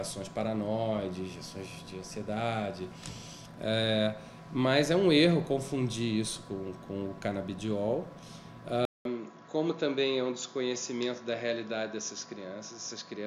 Reações paranoides, reações de ansiedade. É, mas é um erro confundir isso com, com o canabidiol. Um, como também é um desconhecimento da realidade dessas crianças. Essas